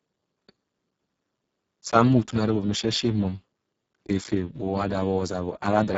Sa ahumo hothun areb bhoven aosi bhamom refee bhuwong ada bhooʒab ọ. Ara ada ara